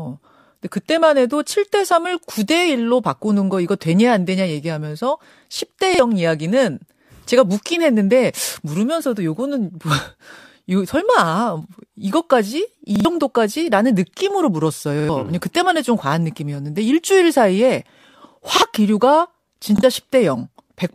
근데 그때만 해도 7대 3을 9대 1로 바꾸는 거 이거 되냐 안 되냐 얘기하면서 10대 0 이야기는 제가 묻긴 했는데 물으면서도 요거는 뭐 요, 설마 이것까지 이 정도까지라는 느낌으로 물었어요. 음. 그때만 해좀 도 과한 느낌이었는데 일주일 사이에 확 기류가 진짜 10대 0.